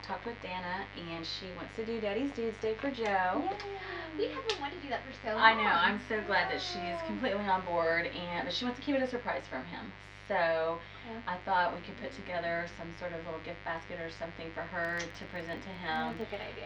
talked with Dana, and she wants to do Daddy's Dudes Day for Joe. Yeah we have been wanting to do that for so long. I know. I'm so glad that she's completely on board, and but she wants to keep it a surprise from him. So yeah. I thought we could put together some sort of little gift basket or something for her to present to him. That's a good idea.